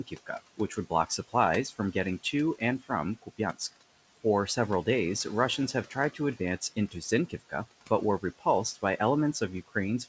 Sinkivka, which would block supplies from getting to and from Kupiansk. For several days, Russians have tried to advance into Sinkivka, but were repulsed by elements of Ukraine's 14th